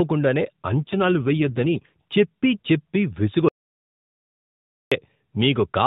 అంచనాలు వెయ్యొద్దని చెప్పి చెప్పి విసుగోచ్చేసింది, మీకు